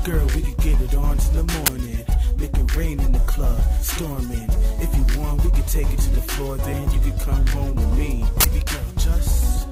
Girl, we could get it on till the morning. Make it rain in the club, storming. If you want, we could take it to the floor, then you could come home with me. Baby girl, just